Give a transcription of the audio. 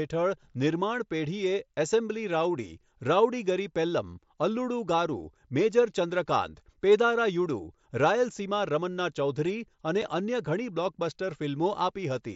હેઠળ, નિર્માણ પેઢીએ 'assembly rowdy', 'Rowdy Gari Pellam', 'Alludu Garu', 'major Chandrakanth', 'Pedarayudu', 'Rayalaseema Ramanna Chowdary' અને અન્ય ઘણી બ્લોકબસ્ટર ફિલ્મો આપી હતી.